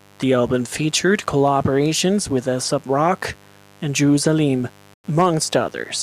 The album featured collaborations with Aesop Rock and Juice Aleem, amongst others.